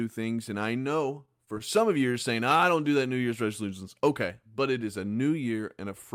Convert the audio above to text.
things, and I know for some of you are saying, I don't do that New Year's resolutions. Okay, but it is a new year and a